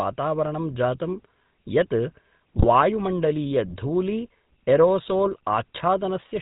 वातावरणं जातं यत् वायुमण्डलीयधूलि एरोसोल् आच्छादनस्य